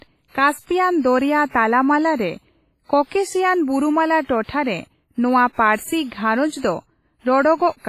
Caspian ᱫᱚᱨᱭᱟ ᱛᱟᱞᱟᱢᱟᱞᱟ ᱨᱮ ᱠᱚᱠᱮᱥᱤᱭᱟᱱ ᱵᱩᱨᱩᱢᱟᱞᱟ ᱴᱚᱴᱷᱟ ᱨᱮ ᱱᱚᱣᱟ ᱯᱟ.ᱨᱥᱤ ᱜᱷᱟᱨᱚᱧᱡᱽ ᱫᱚ ᱨᱚᱲᱚᱜᱚᱜ